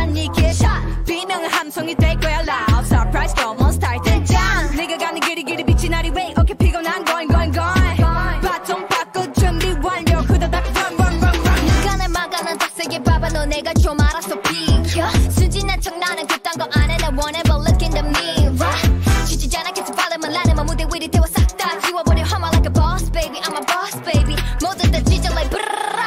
니게 샷 비명의 함성이 될 거야 loud Surprise, come on, start the jam 네가 가는 길이 길이 빛이 나리 way 오케이 피곤한 거인 네가 좀 알아서 비켜 순진한 척 나는 그딴 거 안해 나 원해 look in the mirror 쉬지 않아 계속 발음을 나는 뭐 무대 위를 태워 다 지워버려 I'm like a boss baby I'm a boss baby 모두 다 찢어 like 브라라